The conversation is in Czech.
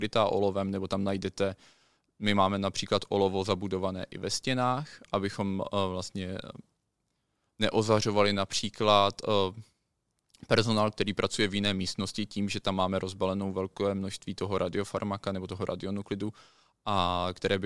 pokrytá olovem, nebo tam najdete my máme například olovo zabudované i ve stěnách, abychom eh, vlastně eh, neozařovali například eh, personál, který pracuje v jiné místnosti tím, že tam máme rozbalenou velké množství toho radiofarmaka nebo toho radionuklidu, a které by